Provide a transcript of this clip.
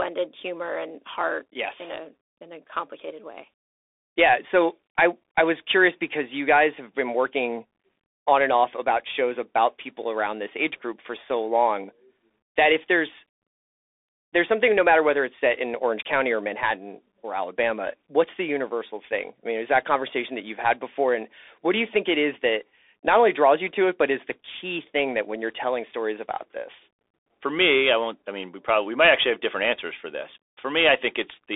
blended humor and heart yes. in a in a complicated way yeah so i i was curious because you guys have been working on and off about shows about people around this age group for so long that if there's there's something no matter whether it's set in Orange County or Manhattan or Alabama, what's the universal thing? I mean, is that conversation that you've had before and what do you think it is that not only draws you to it but is the key thing that when you're telling stories about this? For me, I won't I mean, we probably we might actually have different answers for this. For me, I think it's the